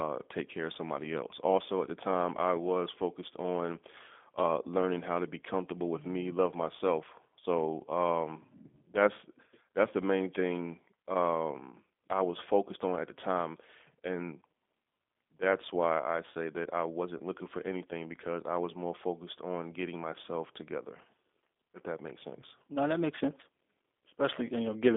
uh, take care of somebody else. Also, at the time, I was focused on uh, learning how to be comfortable with me, love myself. So um, that's that's the main thing um, I was focused on at the time, and that's why I say that I wasn't looking for anything because I was more focused on getting myself together. If that makes sense. No, that makes sense, especially you know given